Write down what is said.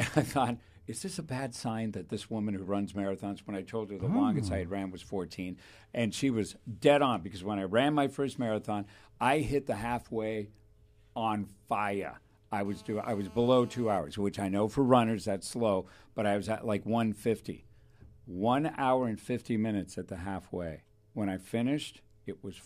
And I thought, is this a bad sign that this woman who runs marathons, when I told her the oh. longest I had hmm. ran was 14, and she was dead on because when I ran my first marathon, I hit the halfway on fire. I was doing, I was below two hours, which I know for runners that's slow, but I was at like 150. One hour and 50 minutes at the halfway. When I finished, it was